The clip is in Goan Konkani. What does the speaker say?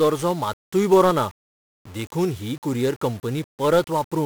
दर्जो मात्तूय बरो ना, देखून ही कुरियर कंपनी परत वापरूंक